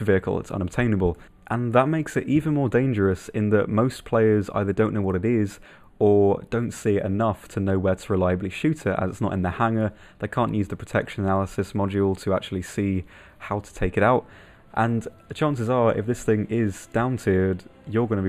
vehicle, it's unobtainable. And that makes it even more dangerous in that most players either don't know what it is or don't see it enough to know where to reliably shoot it as it's not in the hangar. They can't use the protection analysis module to actually see how to take it out. And chances are, if this thing is down tiered, you're going to be